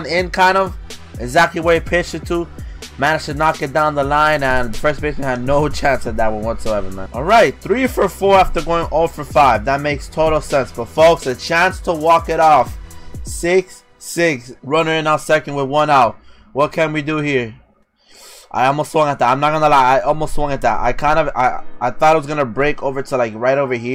and in kind of exactly where he pitched it to. Managed to knock it down the line, and first baseman had no chance at that one whatsoever, man. All right, three for four after going 0 for 5. That makes total sense. But folks, a chance to walk it off. Six, six. Runner in on second with one out. What can we do here? I almost swung at that. I'm not gonna lie. I almost swung at that. I kind of, I, I thought it was gonna break over to like right over here,